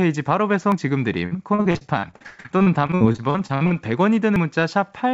홈페이지 바로 배송 지금 드림 코너 게시판 또는 단문 50원, 장문 100원이 드는 문자 샵